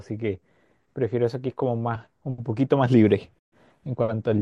así que prefiero eso que es como más, un poquito más libre en cuanto al